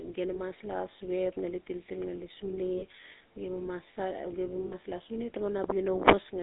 mas laa swet gali til-til gali sune gem baa mas laa sune taman abia no was